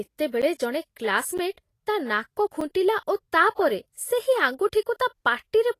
ଯେତେବେଳେ ଜଣେ କ୍ଲାସ୍‌ମେଟ୍ ତା' ନାକ ଖୁଣ୍ଟିଲା ଓ ତା'ପରେ ସେହି ଆଙ୍ଗୁଠିକୁ ତା' ପାଟିରେ